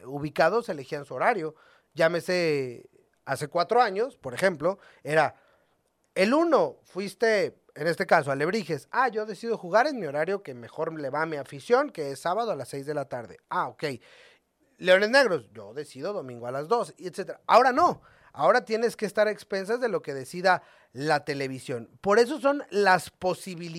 ubicados elegían su horario. Llámese hace cuatro años, por ejemplo, era el uno, fuiste, en este caso, a Lebrijes. Ah, yo decido jugar en mi horario que mejor le va a mi afición, que es sábado a las seis de la tarde. Ah, ok. Leones Negros, yo decido domingo a las dos, etc. Ahora no. Ahora tienes que estar a expensas de lo que decida la televisión. Por eso son las posibilidades.